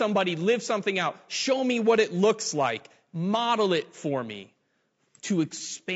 somebody live something out. Show me what it looks like. Model it for me to expand